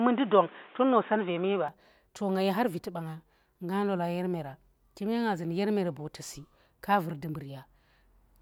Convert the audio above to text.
mundi dong tun nosan veme ba to nga yi har viti bang wonang, nga ndola yer meera, kume nga zun yer